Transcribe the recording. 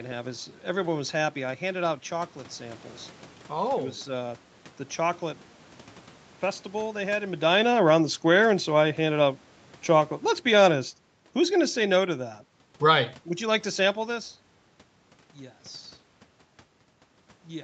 have. Is everyone was happy. I handed out chocolate samples. Oh, it was uh, the chocolate festival they had in Medina around the square, and so I handed out chocolate. Let's be honest, who's going to say no to that? Right. Would you like to sample this? Yes.